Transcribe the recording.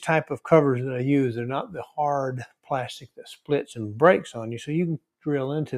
type of covers that I use, they're not the hard plastic that splits and breaks on you, so you can drill into